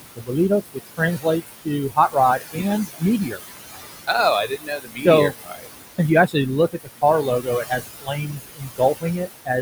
the Bólidos, which translates to hot rod and yes. meteor. Oh, I didn't know the meteor so, part. If you actually look at the car logo, it has flames engulfing it, as